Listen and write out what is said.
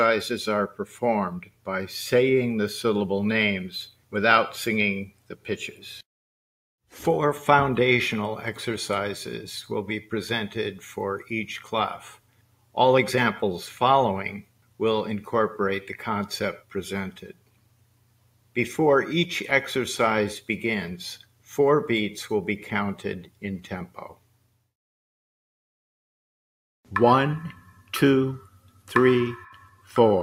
exercises are performed by saying the syllable names without singing the pitches. Four foundational exercises will be presented for each clef. All examples following will incorporate the concept presented. Before each exercise begins, four beats will be counted in tempo. One, two, three, four.